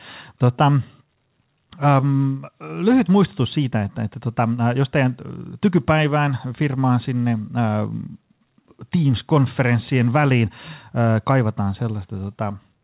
Tota, Ähm, lyhyt muistutus siitä, että, että tota, jos teidän tykypäivään firmaan sinne ähm, Teams-konferenssien väliin kaivataan sellaista tota,